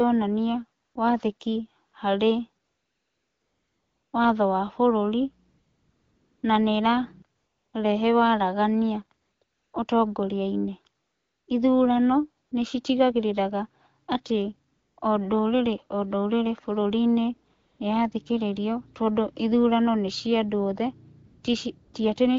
nĩcironania wathĩkĩ harĩ watho wa bũrũri na nĩrarehe waragania ũtongoria-inĩ. Ithurano nĩcitigagĩrĩraga atĩ o ndũrĩrĩ o ndũrĩrĩ bũrũri-inĩ nĩyathikĩrĩrio, tondũ ithurano nĩ cia andũ othe tici, ti atĩ nĩ